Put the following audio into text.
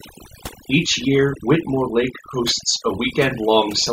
Each year Whitmore Lake hosts a weekend-long